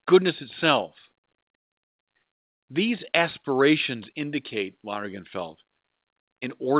goodness itself. These aspirations indicate, Lonergan felt, an